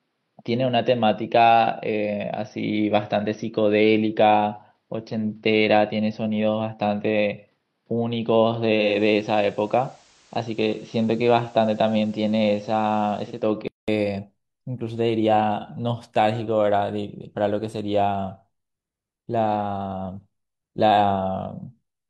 tiene una temática eh, así bastante psicodélica, ochentera, tiene sonidos bastante únicos de, de esa época. Así que siento que bastante también tiene esa, ese toque, incluso te diría nostálgico, ¿verdad? De- de- para lo que sería la, la,